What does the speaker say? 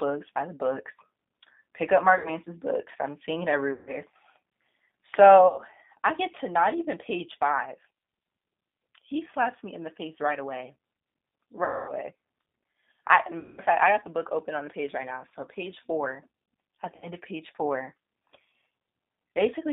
books buy the books, pick up Mark Manson's book because I'm seeing it everywhere. So I get to not even page five. He slaps me in the face right away. Right away. I matter of fact, I got the book open on the page right now. So page four, at the of page four. Basically,